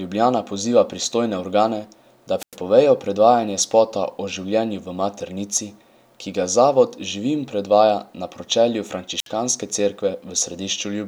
Ljubljana poziva pristojne organe, da prepovejo predvajanje spota o življenju v maternici, ki ga zavod Živim predvaja na pročelju frančiškanske cerkve v središču